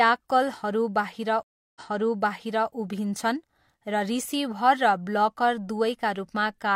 ट्याकलहरू बाहिर उभिन्छन् र रिसिभर र ब्लकर दुवैका रूपमा